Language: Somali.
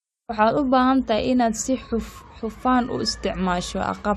Waxaad u baahan tahay inaad si hufan u isticmaasho agabka.